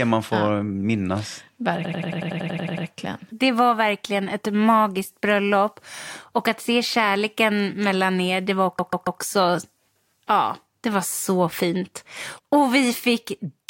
man får ja. minnas. Verkligen. Det var verkligen ett magiskt bröllop. Och att se kärleken mellan er, det var också... Ja, det var så fint. Och vi fick